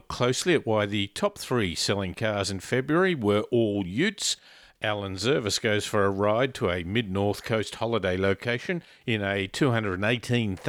closely at why the top three selling cars in February were all Utes. Alan Zurvas goes for a ride to a mid North Coast holiday location in a $218,000